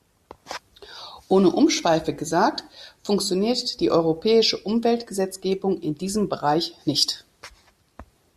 Ohne Umschweife gesagt, funktioniert die europäische Umweltgesetzgebung in diesem Bereich nicht.